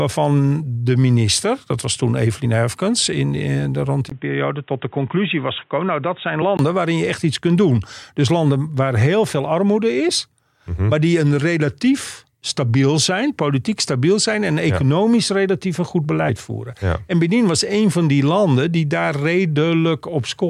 waarvan de minister, dat was toen Evelien Herfkens in, in eh, de periode tot de conclusie was gekomen: nou, dat zijn landen waarin je echt iets kunt doen. Dus landen waar heel veel armoede is, mhm. maar die een relatief stabiel zijn, politiek stabiel zijn en economisch relatief een goed beleid voeren. En Benin was een van die landen die daar redelijk op